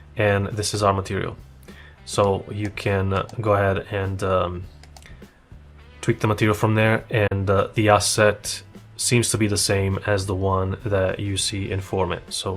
and this is our material. So you can uh, go ahead and um, tweak the material from there and uh, the asset seems to be the same as the one that you see in Formit, so